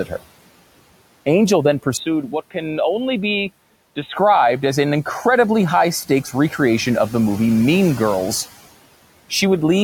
her. Angell then pursued what can only be described as an incredibly high stakes recreation of the movie Mean Girls. She would leave